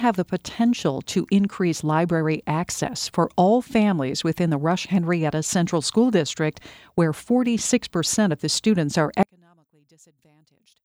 have the potential to increase library access for all families within the Rush Henrietta Central School District, where 46% of the students are economically disadvantaged.